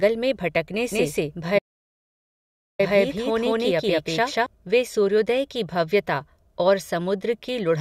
में भटकने से, भयभीत होने की अपेक्षा, वे सूर्योदय की भव्यता, और समुद्र की